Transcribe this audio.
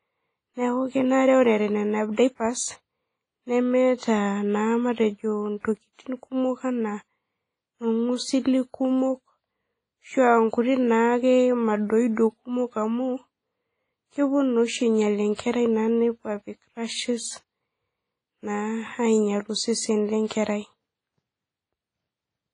kenare ore eeta dupers neemeta ntokitin kumok naijo irngusili a kumok ashu nkuti madoido kumok amu kepuo na ainyel enkerai nepuo ainyel osesen lenkerai.